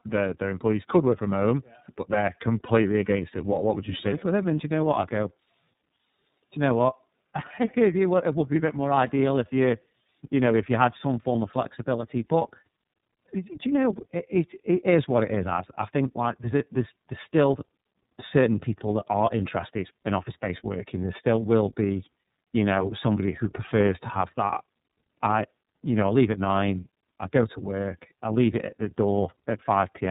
their, their employees could work from home, yeah. but they're completely against it. What what would you say? It's with them, and do you know what? I go. Do you know what? it would be a bit more ideal if you, you know, if you had some form of flexibility. But do you know it? It, it is what it is. I, I think like there's a, there's, there's still certain people that are interested in office based working. There still will be, you know, somebody who prefers to have that. I, you know, I leave at nine, I go to work, I leave it at the door at 5 p.m.